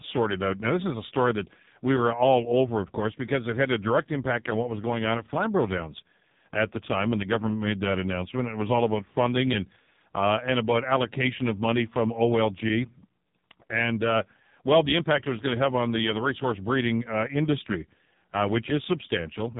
sorted out. Now, this is a story that we were all over, of course, because it had a direct impact on what was going on at Flamborough Downs at the time when the government made that announcement. It was all about funding and uh, and about allocation of money from OLG, and uh, well, the impact it was going to have on the the racehorse breeding industry uh, which is substantial.